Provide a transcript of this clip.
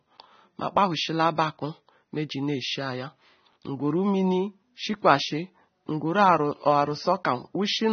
husila bakwu nryi isiaye ngweru mimi shiekweshi nywuru Arusor kam wusie